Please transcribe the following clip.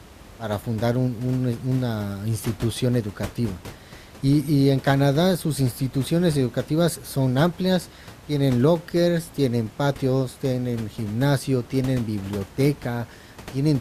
para fundar un- un- una institución educativa. Y, y en Canadá sus instituciones educativas son amplias, tienen lockers, tienen patios, tienen gimnasio, tienen biblioteca, tienen